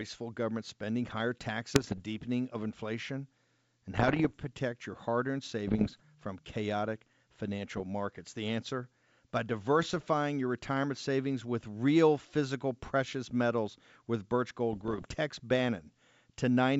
wasteful government spending, higher taxes, the deepening of inflation? And how do you protect your hard earned savings from chaotic financial markets? The answer by diversifying your retirement savings with real physical precious metals with Birch Gold Group. Text Bannon to